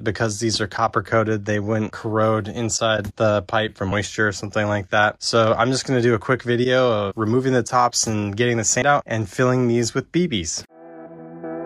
because these are copper coated, they wouldn't corrode inside the pipe from moisture or something like that. So I'm just going to do a quick video of removing the tops and getting the sand out and filling these with BBs.